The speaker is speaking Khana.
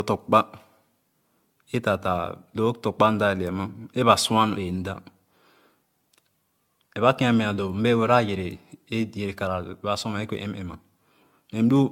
tɔ̃kpa a tataah loo tɔ̃kpa mda le ama ẽẽ ba sua nu ee mda ere ba kèn meah doo mbee were loo a yere ee were kara ere ba sor mai le kii wee a em-ma mlu